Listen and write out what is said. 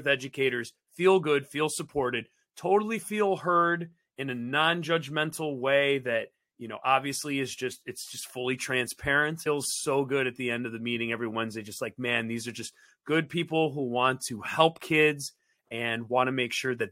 educators, feel good, feel supported, totally feel heard in a non-judgmental way that you know obviously is just it's just fully transparent feels so good at the end of the meeting every Wednesday, just like, man, these are just good people who want to help kids and want to make sure that